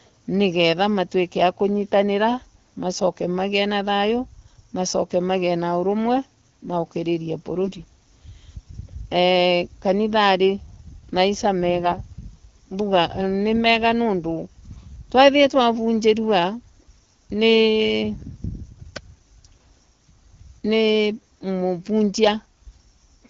Nigetha matuike akunyitanira macoke magie na thayo masoke magie na uvumwe maukiririe vururi eee kanithari maisa mega ni mega odu twathie twavijiria nii nii ni muvunjia